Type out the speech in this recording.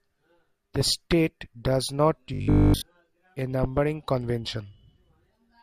The state does not use a numbering convention.